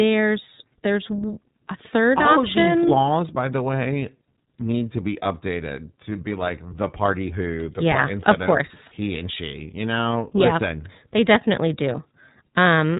there's there's a third option. All of these laws, by the way, need to be updated to be like the party who the yeah, part, instead of course of he and she you know yeah, listen they definitely do um